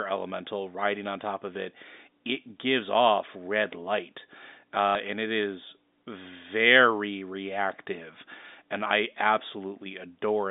elemental riding on top of it, it gives off red light, uh, and it is very reactive. And I absolutely adore